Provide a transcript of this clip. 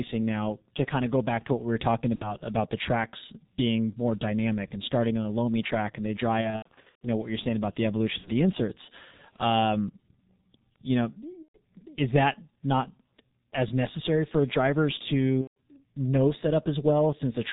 racing now. To kind of go back to what we were talking about the tracks being more dynamic and starting on a loamy track and they dry out. You know what you're saying about the evolution the inserts. Um, you know, is that not as necessary for drivers to know setup as well since the